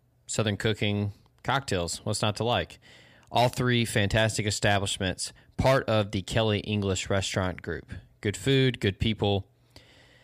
southern cooking, cocktails, what's not to like? All three fantastic establishments, part of the Kelly English Restaurant Group. Good food, good people,